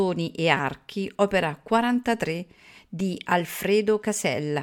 e archi, opera 43 di Alfredo Casella,